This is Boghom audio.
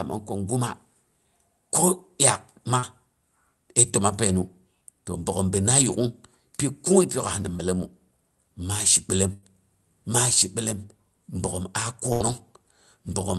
saamang ko guma ko yaab ma təma, ai tə-mab bəiyoomə, to bogghom binna yuk'ung pyi kung'ungəi pyok as gin millomu, maa shibillom, maa shibilom bogghom a koonong, bogghom